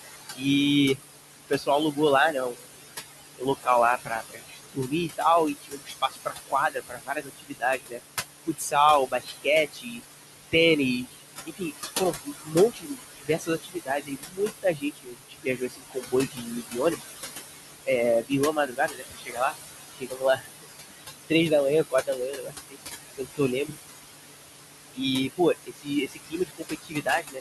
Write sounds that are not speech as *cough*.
E o pessoal alugou lá, né? um- um local lá pra, pra gente dormir e tal, e tinha um espaço pra quadra, pra várias atividades, né? Futsal, basquete, tênis, enfim, isso foram um monte de diversas atividades aí, muita gente, a gente viajou assim em comboio de, de ônibus. é, virou a madrugada, né, Pra chegar lá. Chegamos lá *laughs* três da manhã, quatro da manhã, um negócio assim, pelo que eu lembro. E, pô, esse, esse clima de competitividade, né?